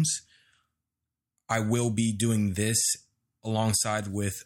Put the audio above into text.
I will be doing this alongside with